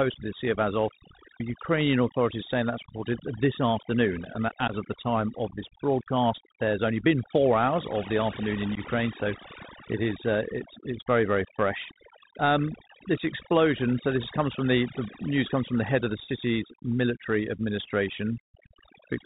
coast of the Sea of Azov. Ukrainian authorities saying that's reported this afternoon, and as of the time of this broadcast, there's only been four hours of the afternoon in Ukraine, so it is uh, it's it's very very fresh. Um, this explosion. So this comes from the, the news comes from the head of the city's military administration,